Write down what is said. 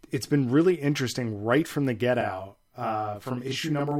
it's been really interesting right from the get out, uh, from issue number